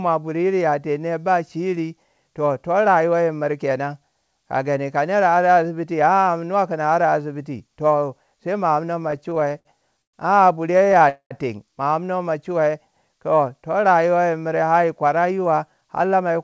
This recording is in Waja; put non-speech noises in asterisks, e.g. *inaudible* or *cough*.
mwa buri yiri ya teng ne ba shiri. toh to rayuwa *hesitation* mirgi kenan kagani. Ka ner ara asibiti a- a ma nuwa kun ara asibiti. toh sai ma amna ma shiowea a buri yo ya teng ma amnu ma chiwe. toh- toh rayuwa yi miri har yi kwarayiwa har lama yoko